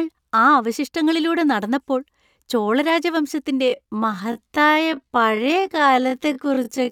ആ അവശിഷ്ടങ്ങളിലൂടെ നടന്നപ്പോൾ ചോള രാജവംശത്തിന്‍റെ മഹത്തായ പഴയ കാലത്തെക്കുറിച്ചൊക്കെ